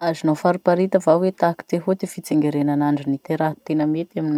Azonao fariparita va hoe tahaky ty ahoa ty fitsingerenanandro tena mety aminao?